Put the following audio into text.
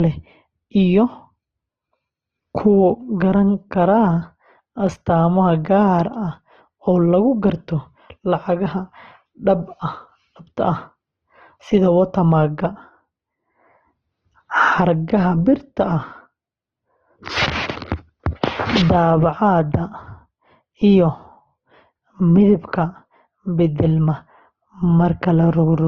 leh, iyo kuwakalo oo garan kara astaamo gaar ah oo lagu garto lacag dhab ah sida watermark-ka, xargaha birta ah, daabacaadda microprint, iyo midabka beddelma marka la rogrogo.